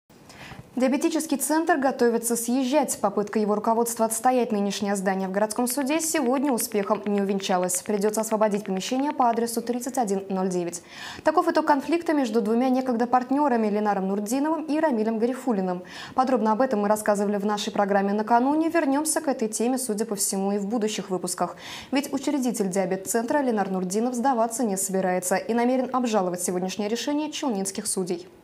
Диабетический центр готовится съезжать. Попытка его руководства отстоять нынешнее здание в городском суде сегодня успехом не увенчалась. Придется освободить помещение по адресу 3109. Таков итог конфликта между двумя некогда партнерами Ленаром Нурдиновым и Рамилем Гарифулиным. Подробно об этом мы рассказывали в нашей программе накануне. Вернемся к этой теме, судя по всему, и в будущих выпусках. Ведь учредитель диабет-центра Ленар Нурдинов сдаваться не собирается и намерен обжаловать сегодняшнее решение челнинских судей.